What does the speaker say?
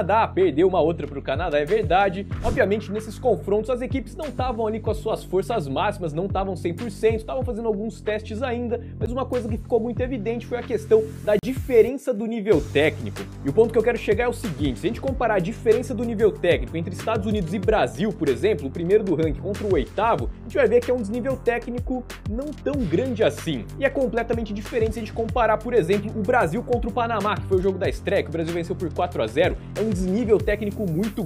perdeu uma outra para o Canadá, é verdade. Obviamente, nesses confrontos as equipes não estavam ali com as suas forças as máximas não estavam 100%, estavam fazendo alguns testes ainda, mas uma coisa que ficou muito evidente foi a questão da diferença do nível técnico. E o ponto que eu quero chegar é o seguinte, se a gente comparar a diferença do nível técnico entre Estados Unidos e Brasil, por exemplo, o primeiro do ranking contra o oitavo, a gente vai ver que é um desnível técnico não tão grande assim. E é completamente diferente se a gente comparar, por exemplo, o Brasil contra o Panamá, que foi o jogo da estreia, que o Brasil venceu por 4 a 0 é um desnível técnico muito